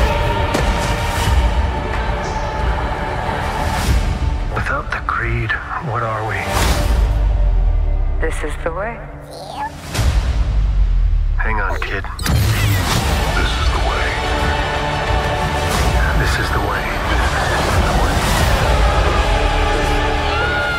Without the creed, what are we? This is the way. Hang on, kid. This is the way. This is the way.